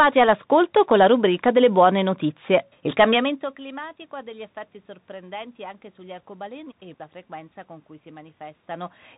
all'ascolto con la rubrica delle buone notizie. Il cambiamento climatico ha degli effetti sorprendenti anche sugli arcobaleni e la frequenza con cui si manifestano.